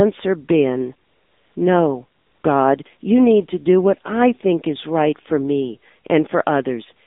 answer been, No, God, you need to do what I think is right for me and for others,